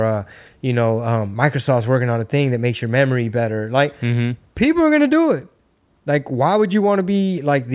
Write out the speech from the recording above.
uh, you know um, Microsoft's working on a thing that makes your memory better. Like mm-hmm. people are gonna do it. Like why would you want to be like